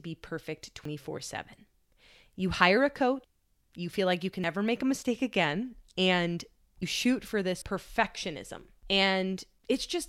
be perfect 24 7. You hire a coach, you feel like you can never make a mistake again, and you shoot for this perfectionism. And it's just